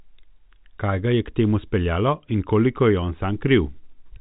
Kaj ga je k temu speljalo in koliko je on sam kriv?